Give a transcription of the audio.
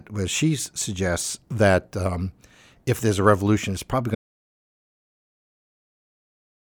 she suggests that um, if there's a revolution, it's probably going